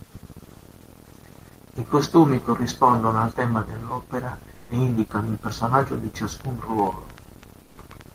I costumi corrispondono al tema dell'opera e indicano il personaggio di ciascun ruolo.